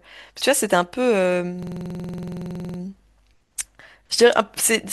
parce tu vois, c'était un peu, euh, je dirais, un- c'est,